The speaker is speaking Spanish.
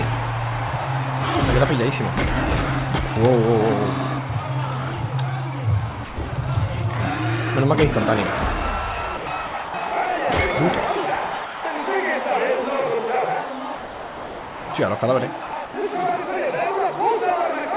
Se ha quedado pilladísimo. Menos mal que es instantáneo. Puta. Hostia, los cadáveres.